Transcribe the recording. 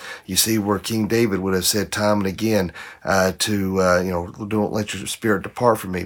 You see where King David would have said time and again uh, to uh, you know don't let your spirit depart from me.